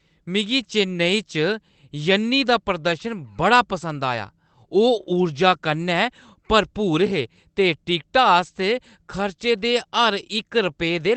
मिगी चेन्नई च यन्नी दा प्रदर्शन बड़ा पसंद आया। ओह् ऊर्जा कन्नै भरपूर हे ते टिकटा आस्तै खर्चे दे हर इक रपेऽ दे